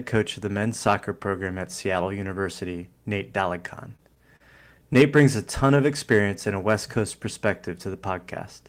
coach of the men's soccer program at Seattle University, Nate Daligcon. Nate brings a ton of experience and a West Coast perspective to the podcast.